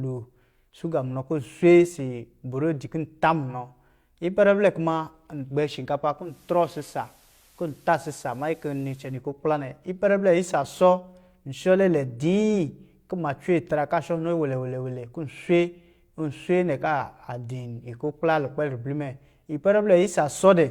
loo suga munɔ kɔ̄ swe si borodi kin tā munɔ. Ipɛrɛ blɛ kuma, n gbɛ shikapa kɔ̄ trɔ sisa, kɔ̄ ta sisa manyi kɔ̄ ni cɛnɛ ikukpla nɛ. Ipɛrɛ blɛ isa sɔ, n shɔ lɛlɛ diin kɔ̄ ma cwe tra ka shɔ nɔ wɛlɛ wɛlɛ wɛlɛ kɔ̄ swe, kɔ̄ swe kaa a din ikukpla lukpɛ ribli mɛ. Ipɛrɛ blɛ isa sɔ dɛ,